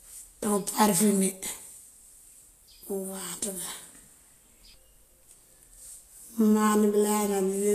ná umparëfume ngëëwanţëngan. Umani bëlaña olínánţí